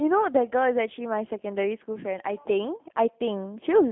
you know that girl is actually my secondary school friend I think I think she looks